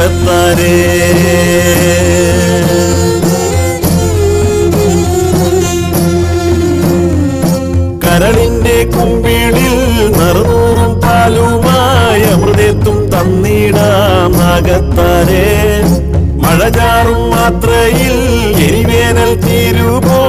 ദൈവത്താരേ കരളിന്റെ കുമ്പിൾ കാലത്താരെ മഴ ചാറും മാത്രയിൽ എരിവേനൽ തീരുപോൽ